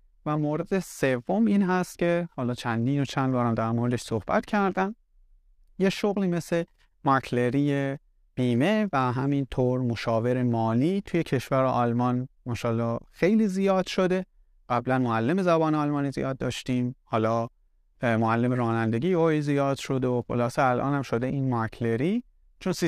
و مورد سوم این هست که حالا چندین و چند بارم در موردش صحبت کردم یه شغلی مثل مارکلری بیمه و همینطور مشاور مالی توی کشور آلمان ماشاءالله خیلی زیاد شده قبلا معلم زبان آلمانی زیاد داشتیم حالا معلم رانندگی اوی زیاد شده و خلاصه الان هم شده این مارکلری چون